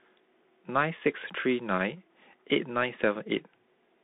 nine six three nine eight nine seven eight